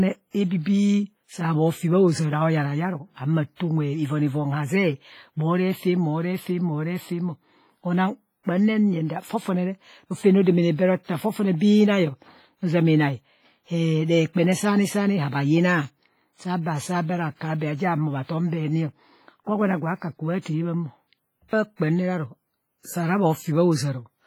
hebibii saa bhofi bhaozaaro yarayoro ma taa unwe ivonivon baa zee, bho ree faam, bho ree faam bho ree faam o una kpam re nye that fofone re rofem rodemene bhe rota fofone bhinai o ozama chai rekpane saani laabha yina saabha saa bee ora bee ka bee aja humo bha tom bhe ani o, gwagwa agwo akaku baa taabha moo, bha kpam ne aru saa ra bhofi bha ozaaro